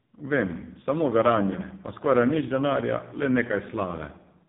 Vem, samo garanje, pa skoraj nič denarja, le nekaj slave.